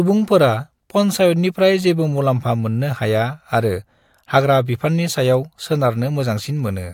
सुबुंफोरा पन्चायतनिफ्राय जेबो मुलाम्फा मोन्नो हाया आरो हाग्रा बिफान्नि सायाव सोनारनो मोजांसिन मोनो।